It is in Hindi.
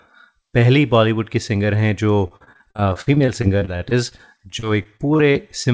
पहली बॉलीवुड की सिंगर हैं जो फीमेल सिंगर दैट इज़ जो एक पूरे